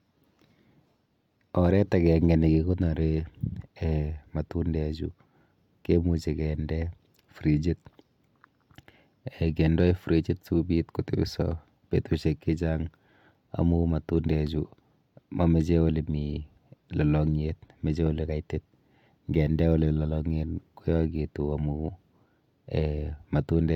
Oret akenke nekikonore um matundechu kemuchi kende frigit. um Kendoi frigit sikobit kotebisko betushek chechang amu matundechu mameche olemi lalang'yet, meche olekaitit. Nkende olelolong'en koyokitu amu um matundek